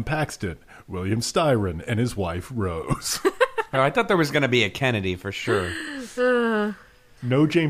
Paxton, William Styron, and his wife Rose. Oh, I thought there was going to be a Kennedy for sure. Uh no James